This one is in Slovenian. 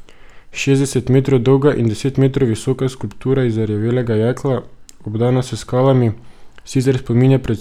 Šestdeset metrov dolga in deset metrov visoka skulptura iz zarjavelega jekla, obdana s skalami, sicer spominja